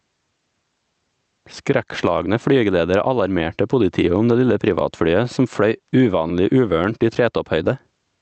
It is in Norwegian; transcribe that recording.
Skrekkslagne flygeledere alarmerte politiet om det lille privatflyet, som fløy uvanlig uvørent i tretopphøyde.